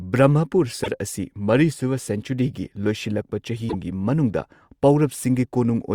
ꯕ꯭ꯔꯍꯃꯄꯨꯔ ꯁꯍꯔ ꯑꯁꯤ ꯃꯔꯤꯁꯨꯕ ꯁꯦꯟꯆꯨꯔꯤꯒꯤ ꯂꯣꯏꯁꯤꯜꯂꯛꯄ ꯆꯍꯤꯁꯤꯡꯒꯤ ꯃꯅꯨꯡꯗ ꯄꯧꯔꯕꯁꯤꯡꯒꯤ ꯀꯣꯅꯨꯡ